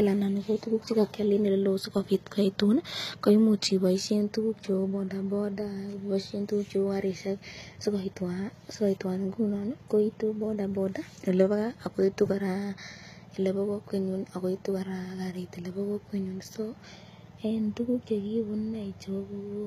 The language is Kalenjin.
anan tukuk chekakyal eng elelo ,sikobit koituni koimuch iboisten tukuk cheu bodaboda tukuk cheu garishek sikoitwan ingunon ii koitu bodaboda ak garit,